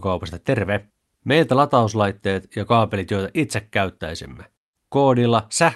verkkokaupasta terve. Meiltä latauslaitteet ja kaapelit, joita itse käyttäisimme. Koodilla